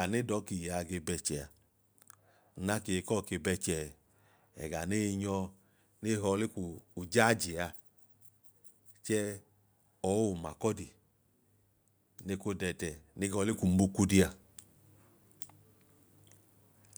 ne dọọ k'iyea ge bẹchẹ a. Nnan k'iye kọọ kei bẹchẹẹ, ẹga nei nyọ ne họọ le ku ujaaji a chẹẹ or umakọdi n'eko tẹtẹ ne họọ le k'umokudi a,